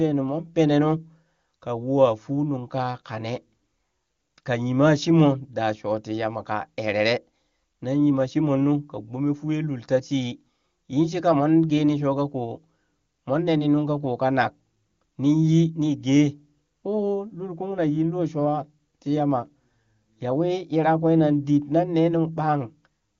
vee nuu mon benen nuu, ka wowa fuu nuŋ ka kane ka yima shimo da shoo ti yama ka erere nan yima shimon nuu ka gbomee fuu yelul tatii yinka moon geeni shooka koo moon neni nungkako kanak ninyi ni gee ooh lul kung na yi looh shuwa ti yama ya wii, yira kwee nan dit nan nee nuŋ ɓaang